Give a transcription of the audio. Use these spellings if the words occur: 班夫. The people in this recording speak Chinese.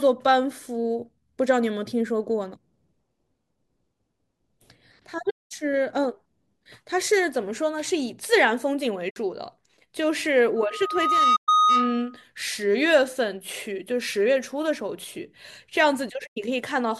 做班夫。不知道你有没有听说过呢？它就是嗯。它是怎么说呢？是以自然风景为主的，就是我是推荐，嗯，十月份去，就十月初的时候去，这样子就是你可以看到